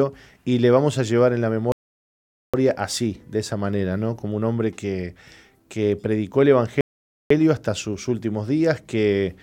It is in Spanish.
y le vamos a llevar en la memoria así, de esa manera, ¿no? Como un hombre que, predicó el Evangelio hasta sus últimos días, que,